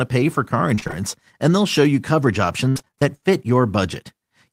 to pay for car insurance, and they'll show you coverage options that fit your budget.